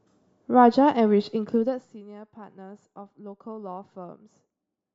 rajah and which included senior partners of local law firms